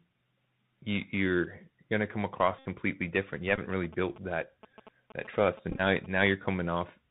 you, you're going to come across completely different. You haven't really built that that trust, and now now you're coming off